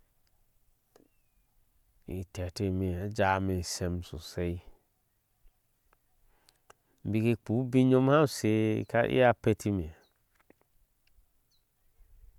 itete eme a jawi ime isem sosai a bakin kpuu ubiŋ nyoom hau sheye aka iya a peti ime